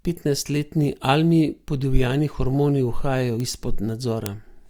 Petnajstletni Almi podivjani hormoni uhajajo izpod nadzora.